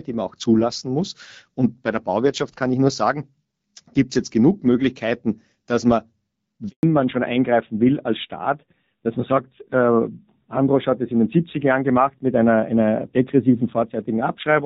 die man auch zulassen muss. Und bei der Bauwirtschaft kann ich nur sagen, gibt es jetzt genug Möglichkeiten, dass man, wenn man schon eingreifen will als Staat, dass man sagt, äh, Androsch hat es in den 70er Jahren gemacht mit einer, einer degressiven vorzeitigen Abschreibung,